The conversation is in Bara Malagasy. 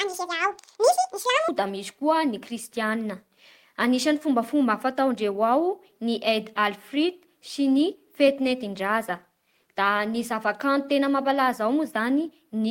a Nigéria ao, misy ny silamo da misy koa ny kristianina Anisan'ny fombafomba fataondreo ao Eid al fitr ny fety nentin-draza Da ny zava-kanto tena mampalaza ao moa zany ny